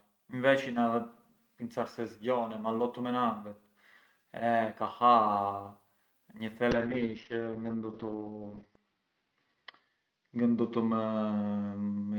një